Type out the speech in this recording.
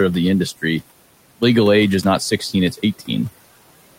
of the industry, legal age is not 16; it's 18.